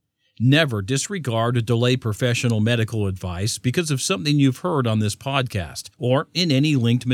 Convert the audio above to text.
Never disregard or delay professional medical advice because of something you've heard on this podcast or in any linked